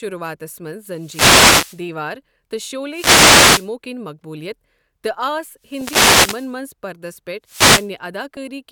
شروعاتس منز زٔنٛجیٖر، دیٖوار تہٕ شولے ہِشو فِلمو کِنۍ مقبوُلِیت تہٕ آس ہِنٛدی فِلمن منٛز پردس پٮ۪ٹھ پنٛنہِ اَدا کٲری